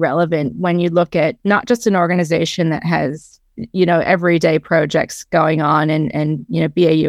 relevant when you look at not just an organization that has you know everyday projects going on and and you know BAU